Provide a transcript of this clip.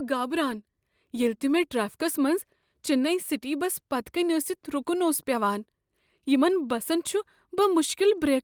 گابران ییلِہ تِہ مےٚ ٹریفکس منٛز چنئی سٹی بس پتکین ٲسِتھ رُکن اوس پیوان۔ یمن بسن چھ بمشکل بریکہٕ